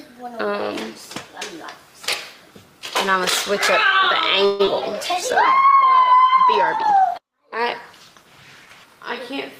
Um, and I'm going to switch up the angle. So, BRB. I, I can't